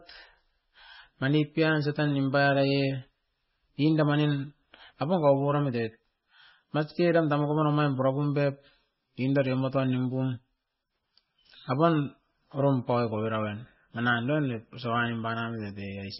mani pian sata nimparaiet inda manin apaup oiran matet, masike oiran tan mokoro omain pura pum bep inda deumat a nimpu apan orom pai eko raven, manan e oinit osau ai nimparaiet e ais